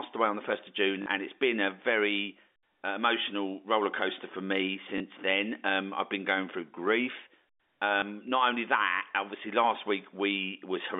away on the 1st of June, and it's been a very uh, emotional roller coaster for me since then. Um, I've been going through grief. Um, not only that, obviously last week we was